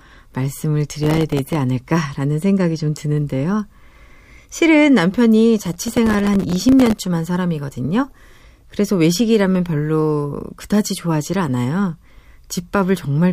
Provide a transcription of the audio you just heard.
말씀을 드려야 되지 않을까라는 생각이 좀 드는데요. 실은 남편이 자취 생활을 한 20년쯤 한 사람이거든요. 그래서 외식이라면 별로 그다지 좋아하질 않아요. 집밥을 정말